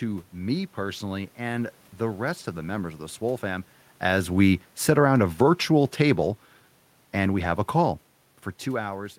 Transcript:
to me personally and the rest of the members of the Swole Fam as we sit around a virtual table and we have a call for two hours,